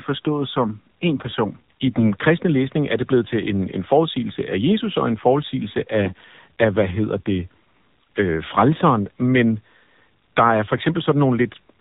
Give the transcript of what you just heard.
forstået som en person. I den kristne læsning er det blevet til en, en forudsigelse af Jesus og en forudsigelse af, af hvad hedder det, øh, frelseren, men der er for eksempel sådan nogle lidt